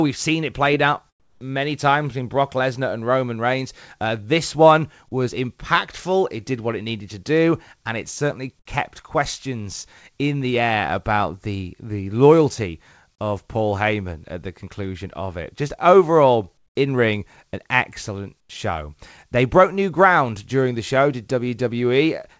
we've seen it played out many times between Brock Lesnar and Roman Reigns. Uh, this one was impactful. It did what it needed to do, and it certainly kept questions in the air about the the loyalty of Paul Heyman at the conclusion of it. Just overall, in ring, an excellent show. They broke new ground during the show, did WWE.